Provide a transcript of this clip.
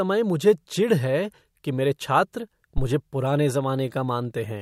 समय मुझे चिढ़ है कि मेरे छात्र मुझे पुराने ज़माने का मानते हैं।